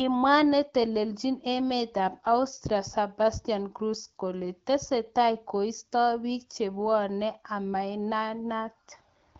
Kimwa netelejin emet ab Austria Sebastian Kurz kole tesetai koisto bik chebwonei amaianat.